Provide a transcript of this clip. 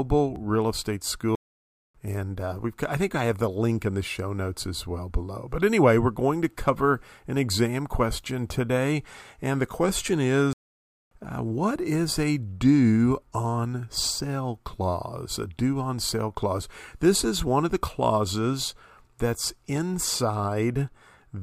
Global Real Estate School. And uh, we've, I think I have the link in the show notes as well below. But anyway, we're going to cover an exam question today. And the question is uh, what is a due on sale clause? A due on sale clause. This is one of the clauses that's inside